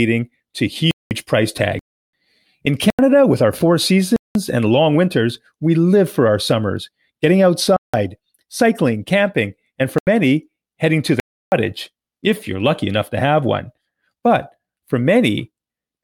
leading to huge price tags. In Canada, with our four seasons and long winters, we live for our summers, getting outside, cycling, camping, and for many, heading to the cottage if you're lucky enough to have one. But for many,